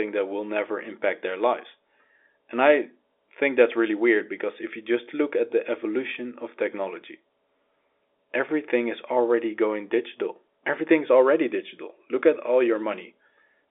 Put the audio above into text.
that will never impact their lives. And I think that's really weird because if you just look at the evolution of technology, everything is already going digital. Everything's already digital. Look at all your money